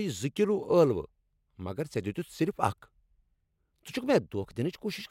زٕ کلِو ٲلوٕ مگر ژے٘ دِیوتُتھ صِرف اكھ ! ژٕ چھُكھہٕ مےٚ دوکھٕہ دِنٕچ کوٗشش